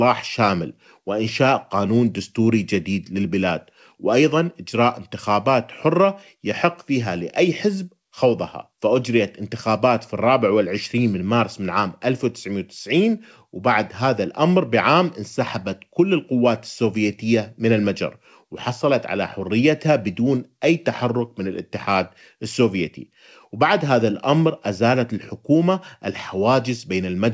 إصلاح شامل وإنشاء قانون دستوري جديد للبلاد وأيضا إجراء انتخابات حرة يحق فيها لأي حزب خوضها فأجريت انتخابات في الرابع والعشرين من مارس من عام 1990 وبعد هذا الأمر بعام انسحبت كل القوات السوفيتية من المجر وحصلت على حريتها بدون أي تحرك من الاتحاد السوفيتي وبعد هذا الأمر أزالت الحكومة الحواجز بين المجر